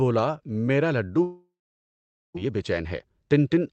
بولا میرا لڈو لئے بے چین ہے ٹن ٹن